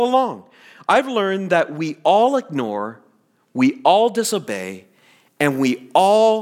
along. I've learned that we all ignore, we all disobey, and we all